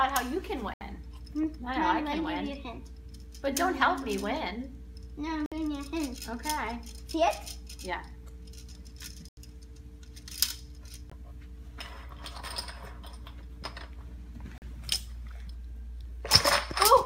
about how you can win. No, hmm? no I can win. Give you a hint. But don't help me win. No, I'm giving you a hint. Okay. See it? Yeah. Oh,